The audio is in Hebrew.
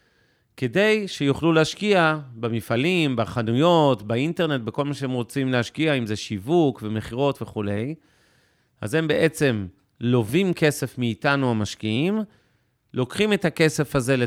כדי שיוכלו להשקיע במפעלים, בחנויות, באינטרנט, בכל מה שהם רוצים להשקיע, אם זה שיווק ומכירות וכולי. אז הם בעצם לווים כסף מאיתנו המשקיעים, לוקחים את הכסף הזה